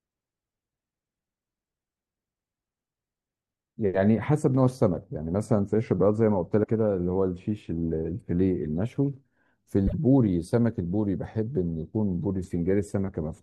يعني حسب نوع السمك يعني مثلا في قشر البياض زي ما قلت لك كده اللي هو الفيش ال- الفيليه المشوي في البوري سمك البوري بحب ان يكون بوري سنجاري السمكه